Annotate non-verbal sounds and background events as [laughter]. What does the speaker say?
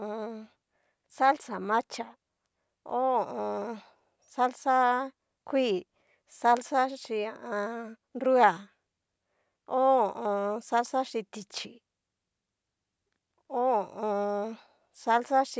on. salsa macha, ho o on. salsa kuii, salsa xhí ha a [hesitation] an. nrua. ho o on salsa xhi tichí, ho o on salsa xhí